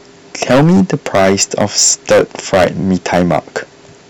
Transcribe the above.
tell me the price of Stir Fried Mee Tai Mak